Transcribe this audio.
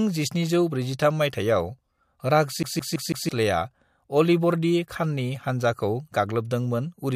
1743 माइथायाव, राघजि भंसलेआ ओलिवोर्दि खान नि हानजा खौ गागलोबदों मोन